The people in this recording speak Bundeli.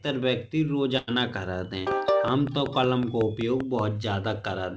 व्यक्ति रोजाना करत है। हम तो कलम को उपयोग बहुत ज्यादा करत